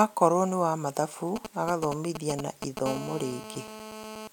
Akorwo nĩ wa mathabu agathomithia na ithomo rĩngĩ